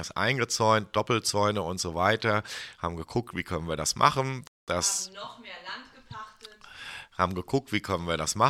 eingezäunt, Doppelzäune und so weiter. Haben geguckt, wie können wir das machen. Das. Haben noch haben geguckt, wie können wir das machen,